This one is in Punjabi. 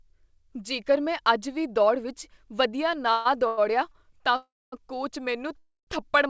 ਜੇਕਰ ਮੈਂ ਅੱਜ ਦੀ ਦੌੜ ਵਿਚ ਵਧੀਆ ਨਾ ਦੌੜਿਆ ਤਾਂ ਕੋਚ ਮੈਨੂੰ ਥੱਪੜ